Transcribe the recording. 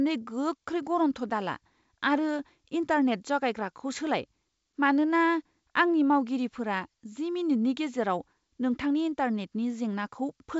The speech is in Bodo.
गोख्रै गरन्थ दाला आरो इन्टारनेट जगायग्राखौ सोलाय, मानोना आंनि मावगिरिफोरा जि मिनिटनि गेजेराव नोंथांनि इन्टारनेटनि जेंनाखौ